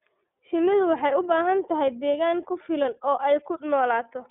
Shinnidu waxay u baahan tahay deegaan ku filan oo ay ku noolaato.